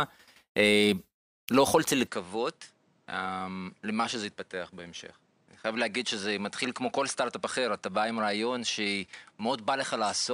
לא יכולתי לקוות למה שזה יתפתח בהמשך. אני חייב להגיד שזה מתחיל כמו כל סטארט-אפ אחר, אתה בא עם רעיון שמאוד בא לך לעשות,